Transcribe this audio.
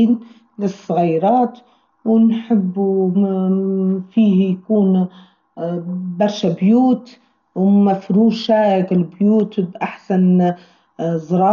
للصغيرات ونحبو فيه يكون برشا بيوت ومفروشة كل بيوت بأحسن